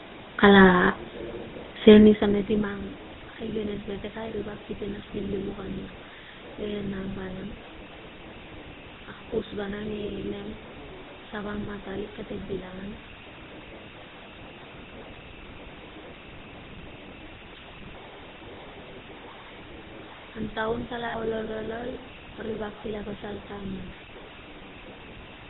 kala senis ane ti mang igenen petekai, ri vap kite nas ni livuk ania. E nang vanang. Akus vanang i nem, savangmatalik kate bilangang. ang taun kala ol, ol, ol, ri vap kila pasal tan